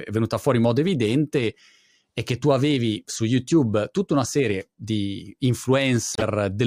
venuta fuori in modo evidente è che tu avevi su YouTube tutta una serie di influencer del